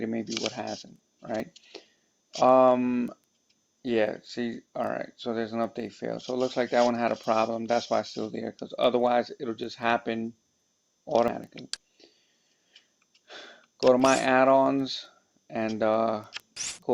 maybe what hasn't right um, yeah, see, all right, so there's an update fail. So it looks like that one had a problem. That's why it's still there, because otherwise it'll just happen automatically. Go to my add-ons and uh, go